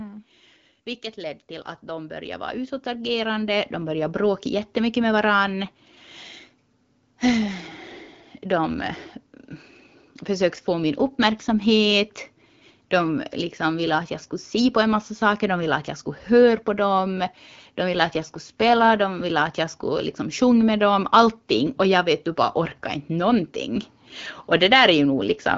Mm. Vilket ledde till att de började vara utåtagerande, de började bråka jättemycket med varann. De eh, försökte få min uppmärksamhet. De liksom ville att jag skulle se på en massa saker, de ville att jag skulle höra på dem, de ville att jag skulle spela, de ville att jag skulle liksom sjunga med dem, allting. Och jag vet du bara orkar inte någonting. Och det där är ju nog liksom,